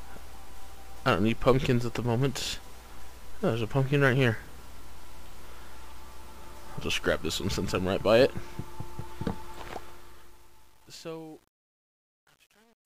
I don't need pumpkins at the moment. Oh, there's a pumpkin right here. I'll just grab this one since I'm right by it. So, I was trying to find